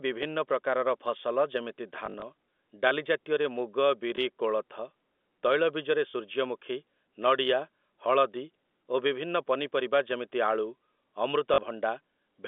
ବିଭିନ୍ନ ପ୍ରକାରର ଫସଲ ଯେମିତି ଧାନ, ଡାଲି ଜାତୀୟରେ ମୁଗ, ବିରି, କୋଳଥ, ତୈଳବୀଜରେ ସୂର୍ଯ୍ୟମୁଖୀ, ନଡ଼ିଆ, ହଳଦୀ ଓ ବିଭିନ୍ନ ପନିପରିବା ଯେମିତି ଆଳୁ, ଅମୃତଭଣ୍ଡା,